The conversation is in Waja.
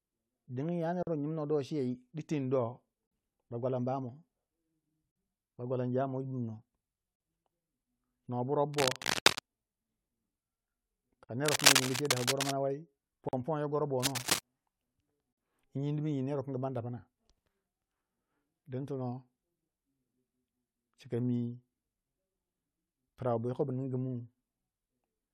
dingin ya ner wu nyinmo o chei di teng do ba gwala mbamo ba gwala njamo wu bm no, no bu rop bo, kaner wu kange nyin ce daga goro mana wei pon pon you goro bo nuwa in yinnubu inyi ner wukange banda pma din tono cika mi prawu yoko bu ningu mu